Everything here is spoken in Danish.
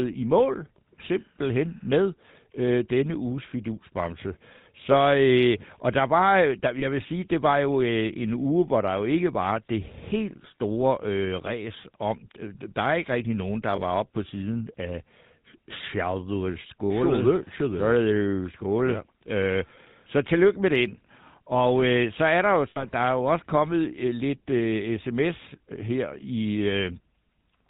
i mål, simpelthen med øh, denne uges fidusbremse. Så, øh, og der var, der, jeg vil sige, det var jo øh, en uge, hvor der jo ikke var det helt store øh, ræs om, øh, der er ikke rigtig nogen, der var oppe på siden af Schauder Skåle. Schauder Skåle. Ja. Øh, så tillykke med ind. Og øh, så er der jo der er jo også kommet øh, lidt øh, sms øh, her i øh,